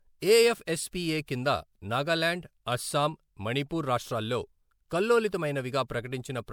AFSPA కింద నాగాలాండ్, అస్సాం, మణిపూర్ రాష్ట్రాల్లో కల్లోలితమైనవిగా ప్రకటించిన